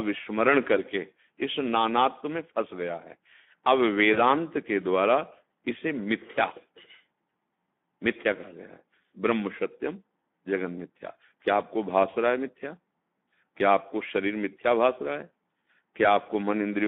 विस्मरण करके इस नानात्व में फंस गया है अब वेदांत के द्वारा इसे मिथ्या मिथ्या कहा गया है ब्रह्म सत्यम जगन मिथ्या क्या आपको भास रहा है मिथ्या क्या आपको शरीर मिथ्या भास रहा है क्या आपको मन इंद्रियों